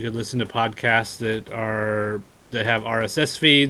could listen to podcasts that are that have RSS feeds.